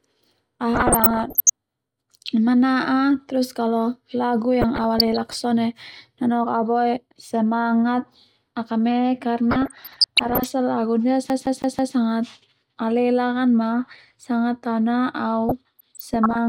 au halang a mana'a terus kalo lagu yang au alelak sone nanok au Boe semangat akame karna au rasa lagu ndia sangat au alelak an ma sangat tao na au semangat